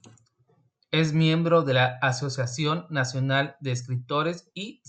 Es miembro de la Asociación Nacional de escritores y